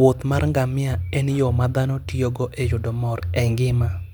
wuoth mar ngamia en yo ma dhano tiyogo e yudo mor e ngima.